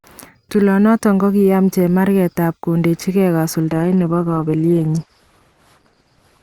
Tool inoton kokayiim chemarkeet ak kondechikee kasuldaet nebo kablenyin